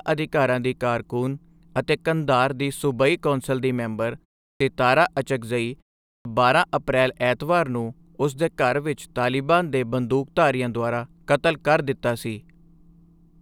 ਅਧਿਕਾਰਾਂ ਦੀ ਕਾਰਕੁਨ ਅਤੇ ਕੰਧਾਰ ਦੀ ਸੂਬਾਈ ਕੌਂਸਲ ਦੀ ਮੈਂਬਰ ਸਿਤਾਰਾ ਅਚਕਜ਼ਈ ਬਾਰਾਂ ਅਪਰੈਲ ਐਤਵਾਰ ਨੂੰ ਉਸ ਦੇ ਘਰ ਵਿੱਚ ਤਾਲਿਬਾਨ ਦੇ ਬੰਦੂਕਧਾਰੀਆਂ ਦੁਆਰਾ ਕਤਲ ਕਰ ਦਿੱਤਾ ਸੀ।